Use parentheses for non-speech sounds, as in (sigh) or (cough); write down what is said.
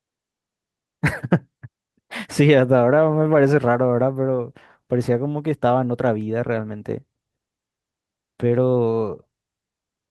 (laughs) Sí, hasta ahora me parece raro ahora, pero parecía como que estaba en otra vida realmente, pero